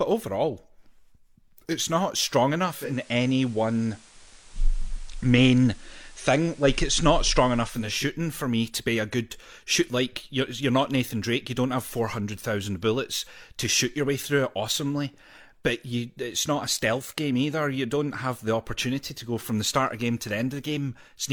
But overall, it's not strong enough in any one main thing. Like it's not strong enough in the shooting for me to be a good shoot. Like you're, you're not Nathan Drake. You don't have four hundred thousand bullets to shoot your way through it awesomely but you it's not a stealth game either. You don't have the opportunity to go from the start of the game to the end of the game